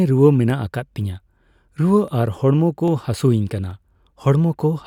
ᱨᱩᱣᱟᱹ ᱢᱮᱱᱟᱜ ᱠᱟᱫ ᱛᱤᱧᱟᱹ ᱾ ᱨᱩᱣᱟᱹ ᱟᱨ ᱦᱚᱲᱢᱚ ᱠᱚ ᱦᱟᱹᱥᱳᱧ ᱠᱟᱱᱟ, ᱦᱚᱲᱢᱚ ᱠᱚ